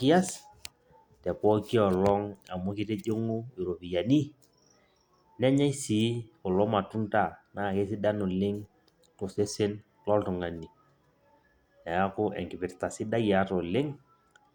te pooki olong' amu kitijing'u iropiyiani, nenyai si kulo matunda ,na kesidan oleng tosesen loltung'ani. Neeku enkipirta sidai eeta oleng,